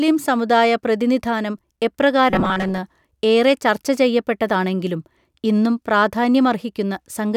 സമുദായ പ്രതിനിധാനം എപ്രകാരമാണെന്ന് ഏറെ ചർച്ചചെയ്യപ്പെട്ടതാണെങ്കിലും ഇന്നും പ്രാധാന്യമർഹിക്കുന്ന